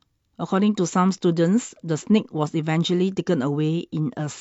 according to some students the snake was eventually taken away in a